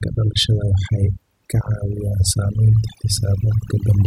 dhalashada waxay ka caawiyaan samaynta xisaabaadka